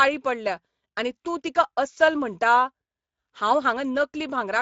काळी पडल्या आनी तूं तिका अस्सल म्हणटा? हांव हांगा नकली भांगराखातीर